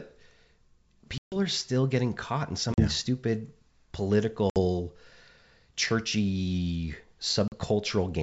people are still getting caught in some of these stupid political, churchy, subcultural